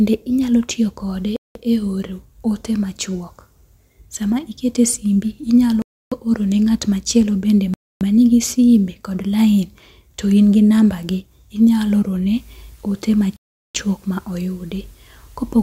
inyalo tiyokode e oro ote machuok. Sama ikete e simbi inyalo oro ne ng'at machielo bende man gi sime kod lain to in gi namba gi inyalo orone ote machuok ma oyudi. Kopogore